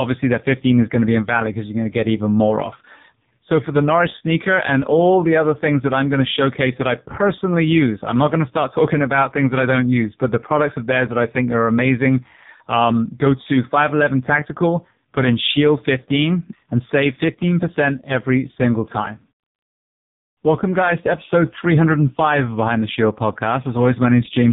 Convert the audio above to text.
obviously that 15 is going to be invalid because you're going to get even more off. So for the Norris sneaker and all the other things that I'm going to showcase that I personally use, I'm not going to start talking about things that I don't use, but the products of theirs that I think they are amazing, um, go to 511 Tactical, put in Shield 15, and save 15% every single time. Welcome, guys, to episode 305 of Behind the Shield podcast. As always, my name is James